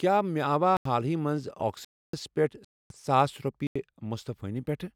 کیٛاہ مےٚ آوا حالٕے منٛز آکسِجنَس پٮ۪ٹھ ساس رۄپیہِ مُصطفیٰ نہِ پٮ۪ٹھٕ؟